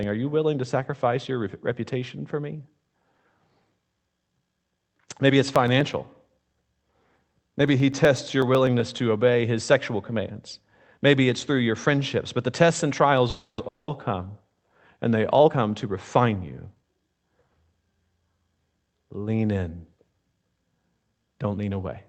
Are you willing to sacrifice your re- reputation for me? Maybe it's financial. Maybe He tests your willingness to obey His sexual commands. Maybe it's through your friendships. But the tests and trials all come, and they all come to refine you. Lean in, don't lean away.